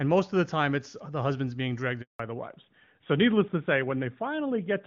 And most of the time, it's the husbands being dragged by the wives. So, needless to say, when they finally get